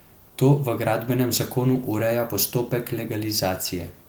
To v gradbenem zakonu ureja postopek legalizacije.